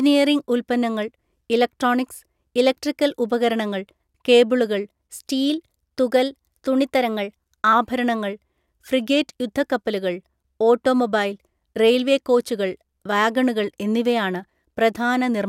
engineering ഉൽപ്പന്നങ്ങൾ, electronics, electrical ഉപകരണങ്ങൾ, കേബിളുകൾ, സ്റ്റീൽ, തുകൽ, തുണിത്തരങ്ങൾ, ആഭരണങ്ങൾ, ഫ്രിഗേറ്റ് യുദ്ധക്കപ്പലുകൾ, ഓട്ടോമൊബൈൽ, റെയിൽവേ കോച്ചുകൾ, വാഗണുകൾ എന്നിവയാണ് പ്രധാന